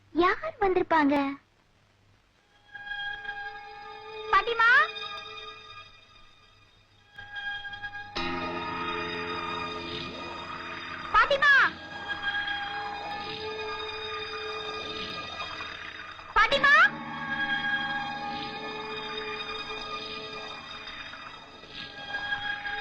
யார் வந்திருப்பாங்க பாட்டிமா பாட்டிமா